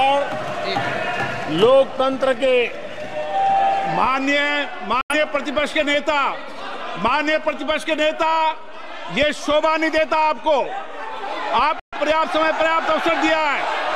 और लोकतंत्र के मान्य मान्य प्रतिपक्ष के नेता मान्य प्रतिपक्ष के नेता ये शोभा नहीं देता आपको आपको पर्याप्त समय पर्याप्त अवसर दिया है